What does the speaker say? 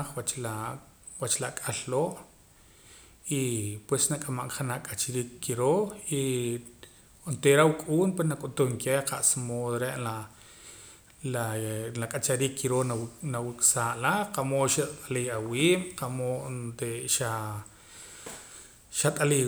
wach laa wach la ak'al loo' y pues nak'amam ka janaj ak'achariik kiroo y onteera awuk'uun pue nak'utum keh qa'sa mood re' la laa ak'achariik kiroo nawik'saa la qa'mood xawat'aliim awiib' qa'mood ontee xaa xat'aliim